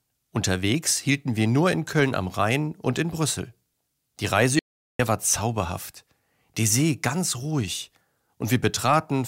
Unterwegs hielten wir nur in Köln am Rhein und in Brüssel. Die Reise Meer war zauberhaft, die See ganz ruhig und wir betraten